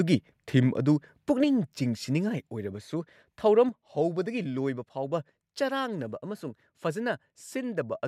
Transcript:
ꯑꯗꯨꯒꯤ ꯊꯤꯝ ꯑꯗꯨ ꯄꯨꯛꯅꯤꯡ ꯆꯤꯡꯁꯤꯟꯅꯤꯡꯉꯥꯏ ꯑꯣꯏꯔꯕꯁꯨ ꯊꯧꯔꯝ ꯍꯧꯕꯗꯒꯤ ꯂꯣꯏꯕ ꯐꯥꯎꯕ ꯆꯔꯥꯡꯅꯕ ꯑꯃꯁꯨꯡ ꯐꯖꯅ ꯁꯤꯟꯗꯕ